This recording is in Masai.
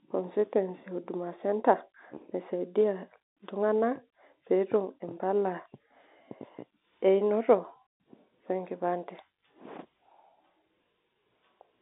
constituency, huduma center, naisidia iltung'anak, pee etum impala einoto we nkipande.